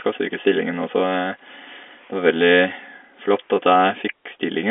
skal søke stillingen, og så det var veldig flott at jeg fikk stillingen.